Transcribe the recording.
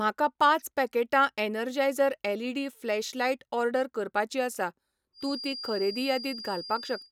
म्हाका पाच पॅकेटां एनर्जायझर एलईडी फ्लॅशलायट ऑर्डर करपाची आसा, तूं ती खरेदी यादीत घालपाक शकता?